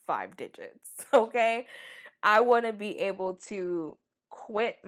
five digits, okay? I want to be able to quit